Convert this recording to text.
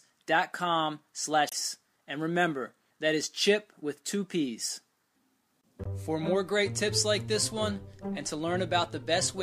chipptips.com slash mice. And remember, that is chip with two P's. For more great tips like this one, and to learn about the best